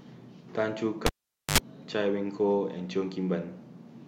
Tan Choo Chay Weng Yew and Cheo Kim Ban